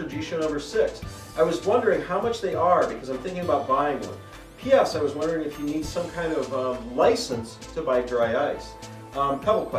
G Show number 6? I was wondering how much they are because I'm thinking about buying one. P.S. I was wondering if you need some kind of um, license to buy dry ice. Um, couple